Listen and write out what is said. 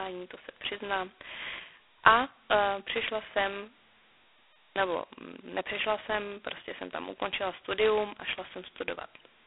to se přiznám. A uh, přišla jsem nebo nepřišla jsem, prostě jsem tam ukončila studium a šla jsem studovat